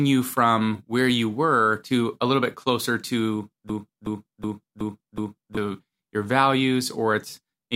you from where you were to a little bit closer to to your values or it's